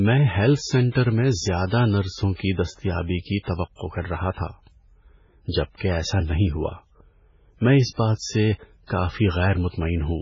میں health centre میں زیادہ نرسوں کی دستیابی کی توقع کر رہا تھا، جب کہ ایسا نہیں ہوا، میں اس بات سے کافی غیر مطمئن ہوں۔